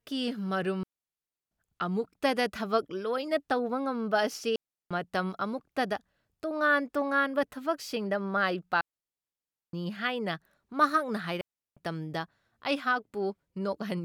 ꯃꯔꯨꯝ ꯑꯃꯨꯛꯇꯗ ꯊꯕꯛ ꯂꯣꯏꯅ ꯇꯧꯕ ꯉꯝꯕ ꯑꯁꯤ ꯃꯇꯝ ꯑꯃꯨꯛꯇꯗ ꯇꯣꯉꯥꯟ ꯇꯣꯉꯥꯟꯕ ꯊꯕꯛꯁꯤꯡꯗ ꯃꯥꯏ ꯄꯥꯛꯄ ꯍꯥꯏꯅ ꯃꯍꯥꯛꯅ ꯍꯥꯏꯔꯛꯄ ꯃꯇꯝꯗ ꯑꯩꯍꯥꯛꯄꯨ ꯅꯣꯛꯍꯟꯈꯤ